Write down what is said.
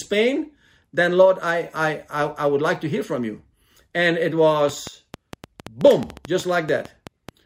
pain, then Lord, I, I, I, I would like to hear from you. And it was boom, just like that.